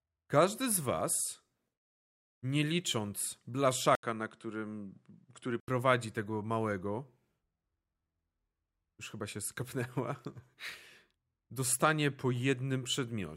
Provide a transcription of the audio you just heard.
Każdy z was, nie licząc blaszaka, na którym, który prowadzi tego małego, już chyba się skapnęła, dostanie po jednym przedmiocie.